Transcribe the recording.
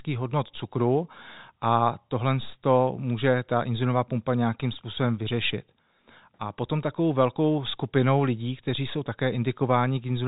hodnot cukru a tohle to může ta inzulinová pumpa nějakým způsobem vyřešit. A potom takovou velkou skupinou lidí, kteří jsou také indikováni k inzulinové